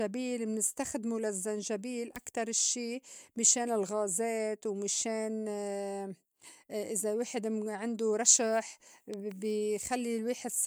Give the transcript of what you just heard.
الزّنجبيل منستخدمو للزّنجبيل أكتر الشّي مِشان الغازات ومِشان إذا واحد عِندو رشح بي خلّي الواحد